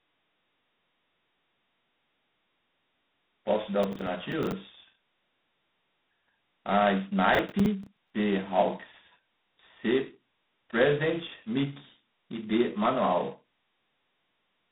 Posso te dar as alternativas? A. Snipe, B. Hawks, C. Present Mic e D. Manual.